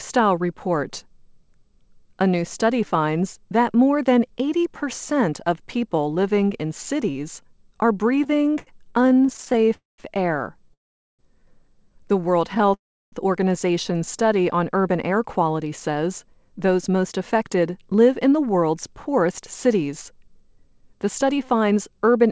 Lifestyle Report. A new study finds that more than 80% of people living in cities are breathing unsafe air. The World Health Organization study on urban air quality says those most affected live in the world's poorest cities. The study finds urban